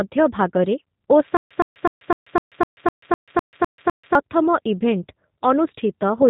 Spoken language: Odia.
ମଧ୍ୟଭାଗରେ, ଓସାକାରେ ପ୍ରଥମ ଇଭେଣ୍ଟ ଅନୁଷ୍ଠିତ